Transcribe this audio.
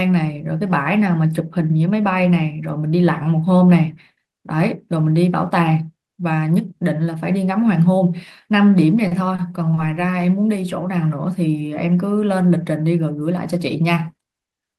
này, rồi cái bãi nào mà chụp hình với máy bay này, rồi mình đi lặn một hôm này. Đấy, rồi mình đi bảo tàng và nhất định là phải đi ngắm hoàng hôn. năm điểm này thôi, còn ngoài ra em muốn đi chỗ nào nữa thì em cứ lên lịch trình đi rồi gửi lại cho chị nha.